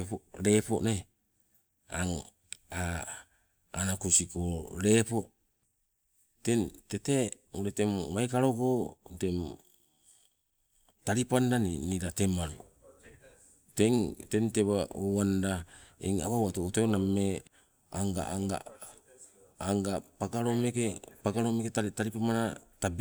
lepo, ang anasukuko lepo, teng tete ule teng waikalogo teng talipanda nii latemalu. Teng tewa owanda eng awa owatu o tee o nammee ang ga pagalo meeke talipamana tebang